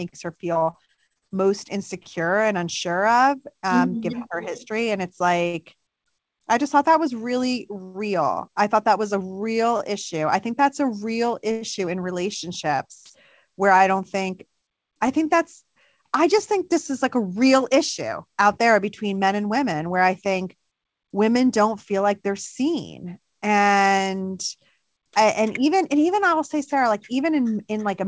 makes her feel most insecure and unsure of um, mm-hmm. given her mm-hmm. history and it's like I just thought that was really real. I thought that was a real issue. I think that's a real issue in relationships where I don't think, I think that's, I just think this is like a real issue out there between men and women where I think women don't feel like they're seen. And, and even and even I will say Sarah like even in in like a